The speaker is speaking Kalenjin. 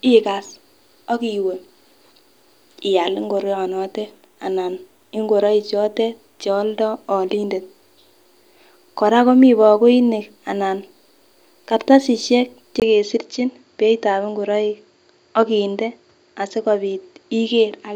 ikas akiwe ial ngorionotet anan ngoroik chotet chealdoi olindet kora komi bakoinik anan kartasishek chekesirchim beit ap ngoroik akinde asikobit ikere